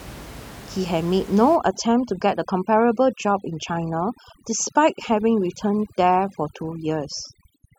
he had made no attempt to get a comparable job in China despite having returned there for two years